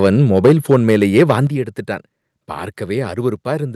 அவன் mobile phone மேலயே வாந்தி எடுத்துட்டான். பார்க்கவே அருவருப்பா